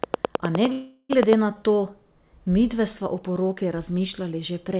A ne glede na to, midve sva o poroki razmišljali že prej.